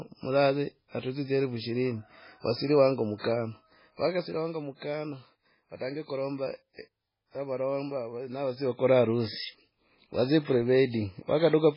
atudzye dzielfu ishirini vasiri wange mukana vakasira wange mukana. adangekuromba. varemba na vasiri. kukora harusi. vadzi pre- vedding. Vakaduka